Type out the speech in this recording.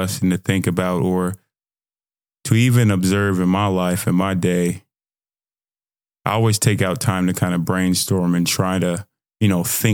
and to think about or to even observe in my life and my day. I always take out time to kind of brainstorm and try to you know, think